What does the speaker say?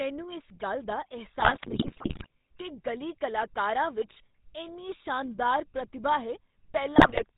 ਮੈਨੂੰ ਇਸ ਗੱਲ ਦਾ ਅਹਿਸਾਸ ਨਹੀਂ ਸੀ ਕੀ ਗਲੀ ਕਲਾਕਰਵਾਂ ਵਿੱਚ ਇੰਨੀ ਸ਼ਾਨਦਾਰ ਪ੍ਰਤਿਭਾ ਹੈ ਪਹਿਲਾ ਵਿਅਕਤੀ